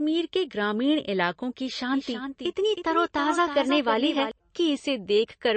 कश्मीर के ग्रामीण इलाकों की शांति इतनी तरोताजा करने वाली है कि इसे देख कर